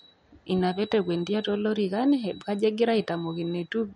Ina pee etewunitia too ilorikan, ajo egira aitamok